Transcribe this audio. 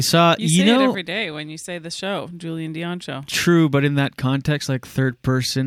saw you, you know every day when you say the show, Julien Dionne show. True, but in that context, like third person,